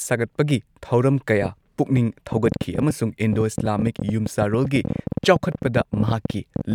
ꯁꯥꯒꯠꯄꯒꯤ ꯊꯧꯔꯝ ꯀꯌꯥ ꯄꯨꯛꯅꯤꯡ ꯊꯧꯒꯠꯈꯤ ꯑꯃꯁꯨꯡ ꯏꯟꯗꯣ ꯏꯁꯂꯥꯃꯤꯛ ꯌꯨꯝꯁꯥꯔꯣꯜꯒꯤ ꯆꯥꯎꯈꯠꯄꯗ ꯃꯍꯥꯛꯀꯤ